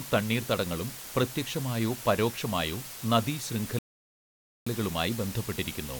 തണ്ണീർത്തടങ്ങളും പ്രത്യക്ഷമായോ പരോക്ഷമായോ നദീശൃംഖലകളുമായി ബന്ധപ്പെട്ടിരിക്കുന്നു.